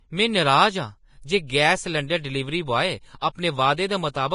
में नराज आं जे गैस सलैंडर डलीवरी बॉय अपने वादे दे मताबक